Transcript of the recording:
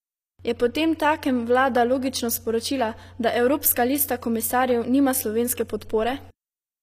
Je potemtakem vlada logično sporočila, da evropska lista komisarjev nima slovenske podpore?